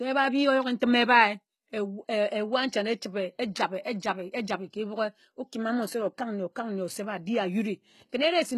aba bi óyoghe ntim ebae ewa ánchane echibe echabe achabe achabe ka ékpughé okima mba osere okāk nne okak nne adi ayuri ken eresi